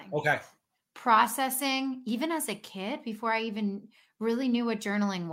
Okay. Processing, even as a kid, before I even really knew what journaling